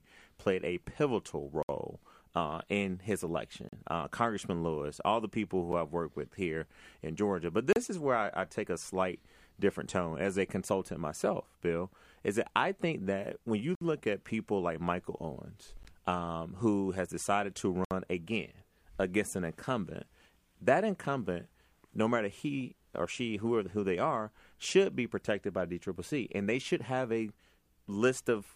played a pivotal role uh, in his election. Uh, Congressman Lewis, all the people who I've worked with here in Georgia. But this is where I, I take a slight different tone as a consultant myself, Bill, is that I think that when you look at people like Michael Owens, um, who has decided to run again against an incumbent, that incumbent, no matter he or she, who, are, who they are, should be protected by DCCC. And they should have a list of